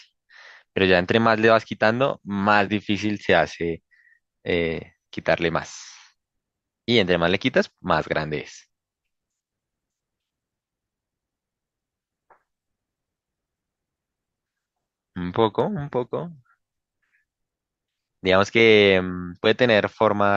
pero ya entre más le vas quitando, más difícil se hace eh, quitarle más. Y entre más le quitas, más grande es. Un poco, un poco. Digamos que mm, puede tener forma